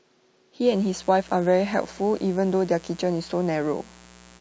he and his wife are very helpful even though their kitchen is so narrow